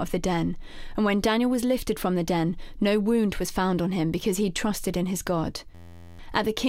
of the den. And when Daniel was lifted from the den, no wound was found on him because he trusted in his God. At the king's